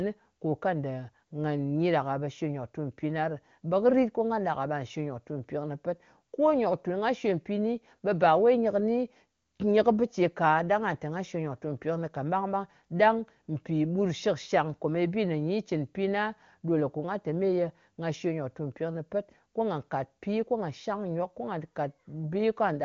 nɨ, ko kanda nga ɗak a ɓe shwe nyoktu mpina ɗɨ. Ɓe kɨ rit ko ngan ɗak-a ɓe ngà shwe nyoktu mpi kɨnɨ pet. Ko nyoktu nga shwe mpi kɨni, ɓe ba wei nyɨ kɨni nyɨ kɨ bɨ ce ka ɗang kà te nga shwe nyoktu mpi kɨnɨ ka ka mang ɓang. Ɗang mpi ɓut shɨkshang komeye bi ye nyi cɨn mpi na ɗo lè kò nga tè meye nga shwe nyòktu mpì kɨnɨ pet. Ko ngà kàt pi, ko nga shangnyok, ko ngà kat bi ko nga